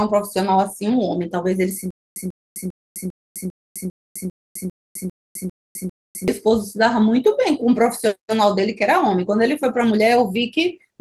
um profissional assim, um homem. Talvez ele se esposo se dava muito bem com um profissional dele que era homem. Quando ele foi para a mulher, eu vi que